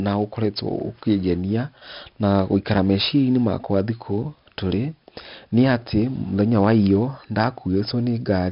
na ũkoretwo ũkĩngenia, na gũikara meciria - inĩ makwa thikũ tũrĩ, nĩ atĩ, mũthenya wa iyo, nĩ ndakuĩtwo nĩ ngari,